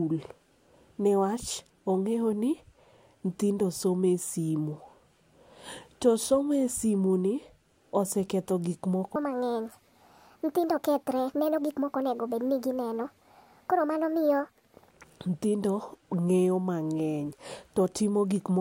ne wach ongeyo ni niyindho somo e simo. To somo e simo ni oseketho gik moko mangeny nyithindo kethre, neno gik ma ok onego bed ni gi neno koro mano miyo nyithindo ngeyo mangeny to timo gik ma